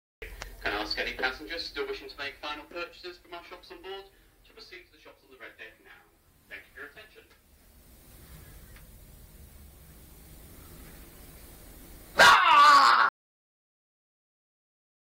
Can I ask any passengers still wishing to make final purchases from our shops on board to proceed to the shops on the red deck